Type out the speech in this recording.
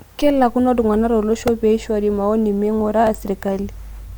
Kelakuno ltung'ana tolosho pee eishoru maoni neing'uraa sirkali